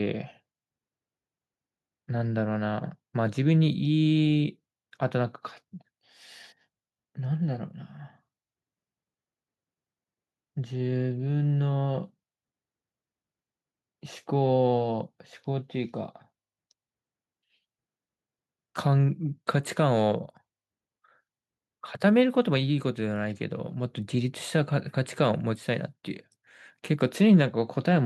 なんだろうな。まあ自分にいい、あとなんかか、なんだろうな。自分の思考、思考っていうか、感価値観を固めることもいいことじゃないけど、もっと自立したか価値観を持ちたいなっていう。結構常になんか答えを